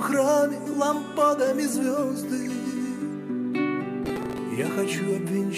храме, лампадами звезды Я хочу обвенчаться